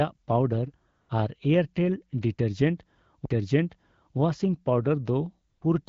powder ᱟᱨ ᱮᱭᱟᱨᱴᱮᱞ detergent washing powder ᱫᱚ ᱯᱩᱨᱴᱷᱟᱹ